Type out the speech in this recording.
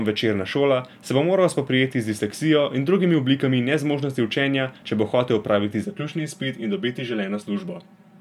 Večerna šola se bo moral spoprijeti z disleksijo in drugimi oblikami nezmožnosti učenja, če bo hotel opraviti zaključni izpit in dobiti želeno službo.